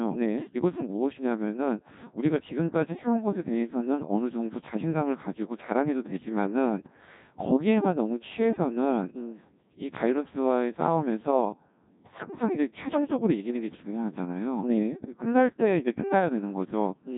네. 이것은 무엇이냐면은 우리가 지금까지 해온 것에 대해서는 어느 정도 자신감을 가지고 자랑해도 되지만은 거기에만 너무 취해서는 음. 이 바이러스와의 싸움에서 항상 이제 최종적으로 이기는 게 중요하잖아요. 네. 끝날 때 이제 끝나야 되는 거죠.